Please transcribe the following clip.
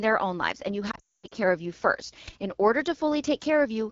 their own lives. And you have to take care of you first. In order to fully take care of you,